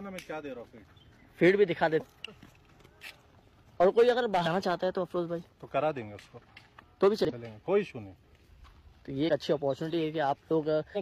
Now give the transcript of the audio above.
हूँ ना मैं क्या दे रहा हूँ फीड भी दिखा देते को और कोई अगर जाना चाहता है तो अफरोज भाई तो करा देंगे उसको तो भी चलेगा नहीं कोई इशू नहीं तो ये अच्छी अपॉर्चुनिटी है कि आप लोग